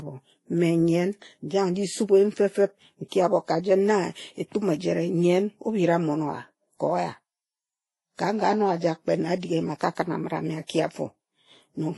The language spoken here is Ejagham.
abho. Mme nyen njag nji subhe eyim fe feb nki abho ka jen, na etum ejire. Nyen, obhira mmon oo ka oya, ka jen anog ojak kpe nne adig eyim aka khin amit ame aki afo. Nnog